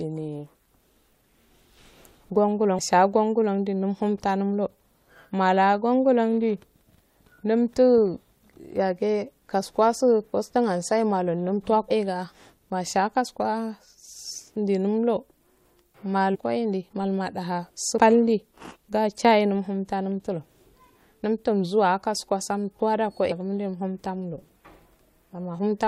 gonglong masha a gonglong umdunnum ttahalo malah gonglong namttu yagu kasuwasu kostoh asamalo umta ko ewaga masha kasuwa umdunullo maludun koyindun malu maɗaha su ppaldu sa cha himttahilo numtum zuwa kasuwa kasan tuwada koreha umdunum ttaimilo moham